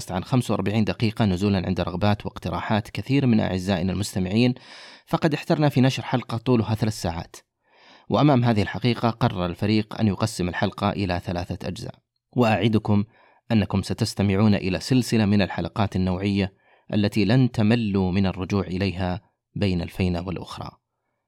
عن 45 دقيقة نزولا عند رغبات واقتراحات كثير من أعزائنا المستمعين فقد احترنا في نشر حلقة طولها ثلاث ساعات وأمام هذه الحقيقة قرر الفريق أن يقسم الحلقة إلى ثلاثة أجزاء وأعدكم أنكم ستستمعون إلى سلسلة من الحلقات النوعية التي لن تملوا من الرجوع إليها بين الفينة والأخرى